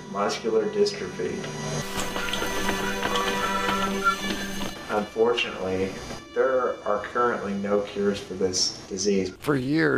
muscular dystrophy. Unfortunately, there are currently no cures for this disease. For years,